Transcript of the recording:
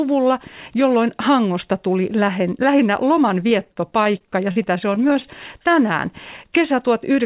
jolloin Hangosta tuli lähinnä loman viettopaikka ja sitä se on myös tänään. Kesä